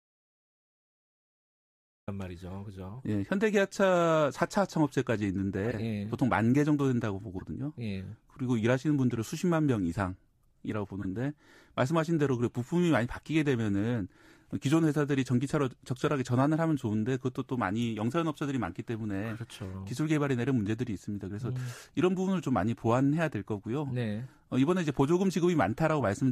업체들, 거냔 말이죠. 그죠? 예, 현대기아차 4차 하청업체까지 있는데 예. 보통 만 개 정도 된다고 보거든요. 예. 그리고 일하시는 분들은 수십만 명 이상이라고 보는데 말씀하신 대로 그 부품이 많이 바뀌게 되면은 기존 회사들이 전기차로 적절하게 전환을 하면 좋은데 그것도 또 많이 영사연업자들이 많기 때문에 아, 그렇죠. 기술 개발에 내는 문제들이 있습니다. 그래서 음. 이런 부분을 좀 많이 보완해야 될 거고요. 네. 어, 이번에 이제 보조금 지급이 많다라고